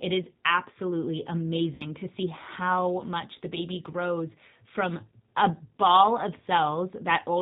It is absolutely amazing to see how much the baby grows from a ball of cells that